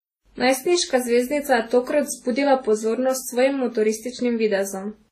Najstniška zvezdnica je tokrat vzbudila pozornost s svojim motorističnim videzom.